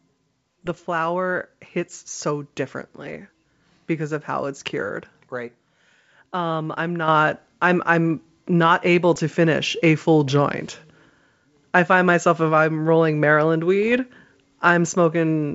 the flower hits so differently because of how it's cured. Right. Um, I'm not. I'm. I'm not able to finish a full joint. I find myself if I'm rolling Maryland weed, I'm smoking